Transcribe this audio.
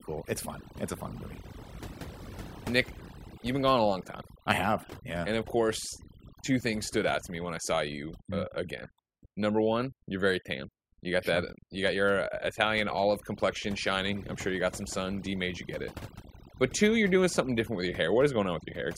cool. It's fun. It's a fun movie. Nick, you've been gone a long time. I have, yeah. And of course, two things stood out to me when I saw you uh, mm-hmm. again. Number one, you're very tan. You got that. you got your uh, Italian olive complexion shining. Mm-hmm. I'm sure you got some sun. D made you get it. But two, you're doing something different with your hair. What is going on with your hair?